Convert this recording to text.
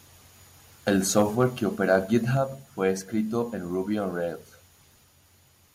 El software que opera GitHub fue escrito en Ruby on Rails.